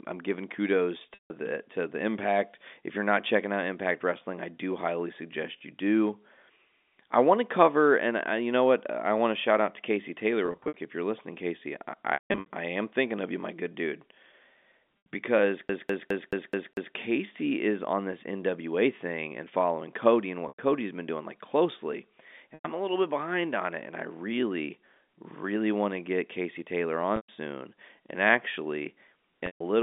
I'm giving kudos to the to the Impact. If you're not checking out Impact Wrestling, I do highly suggest you do. I want to cover, and I, you know what? I want to shout out to Casey Taylor real quick. If you're listening, Casey, I, I am I am thinking of you, my good dude, because Casey is on this NWA thing and following Cody and what Cody's been doing like closely, and I'm a little bit behind on it, and I really, really want to get Casey Taylor on soon. And actually, in little